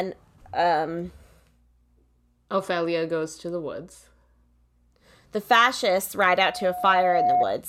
um, Ophelia goes to the woods. The fascists ride out to a fire in the woods